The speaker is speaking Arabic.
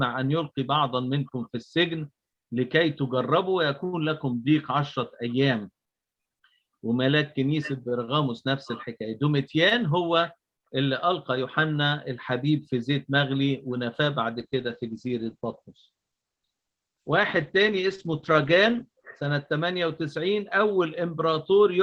أن يلقي بعضا منكم في السجن لكي تجربوا ويكون لكم ضيق عشرة أيام وملاك كنيسة برغاموس نفس الحكاية دوميتيان هو اللي ألقى يوحنا الحبيب في زيت مغلي ونفاه بعد كده في جزيرة بطمس واحد تاني اسمه تراجان سنة 98 أول إمبراطور